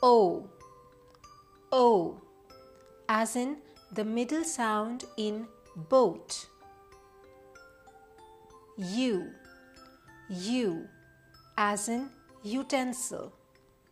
o o as in the middle sound in boat. U, U, as in utensil.